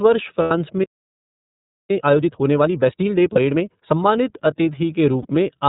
वर्ष फ्रांस में आयोजित होने वाली बैस्टिल डे परेड में सम्मानित अतिथि के रूप में